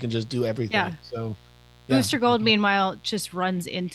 can just do everything? Yeah. So yeah. Booster Gold, meanwhile, just runs into